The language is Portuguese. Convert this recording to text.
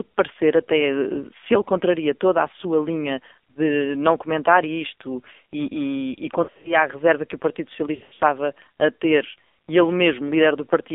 parecer até se ele contraria toda a sua linha de não comentar isto e, e, e contraria a reserva que o Partido Socialista estava a ter e ele mesmo, líder do partido,